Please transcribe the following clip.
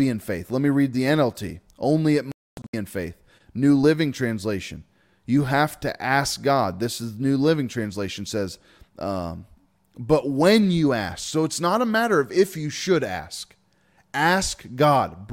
be in faith. Let me read the NLT. Only it must be in faith. New Living Translation. You have to ask God. This is New Living Translation says, um, but when you ask. So it's not a matter of if you should ask. Ask God.